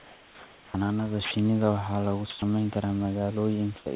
Xannaanada shinnida waxa lagu samayn karaa magaalooyinka